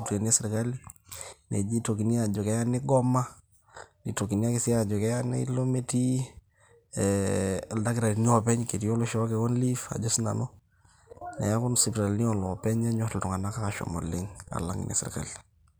sipitalini e sirkali, neji itokini ajo keya nigoma, nitokini sii ajo keya neilo metii ildakitarini openy, ketii oloishoo kewon leave ajo sinanu. Neeku sipitalini oolopeny enyor iltung'anak ashom oleng' alang' ine sirkali.